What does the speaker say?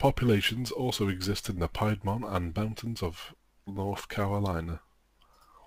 Populations also exist in the Piedmont and mountains of North Carolina.